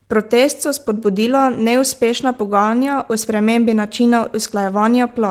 Protest so spodbudila neuspešna pogajanja o spremembi načina usklajevanja